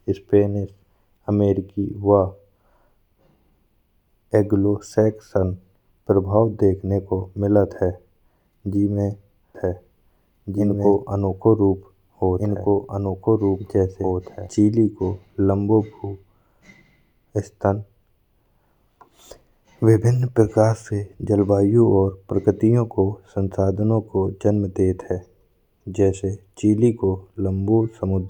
स्पेनिश अमेरिकी वा अगलो सेक्शन प्रभाव देखने को मिलत है। जिमे इनको अनोखो रूप होत है जैसे चिली को लंबो भू स्थान विभिन्न प्रकार से जलवायु और प्रगतियों को संसाधनों को जन्म देत है। जैसे चिली को लंबूर समुद्री